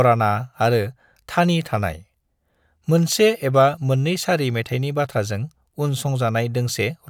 तराना आरो थानी थानाय, मोनसे एबा मोननै सारि मेथायनि बाथ्राजों उन संजानाय दोंसे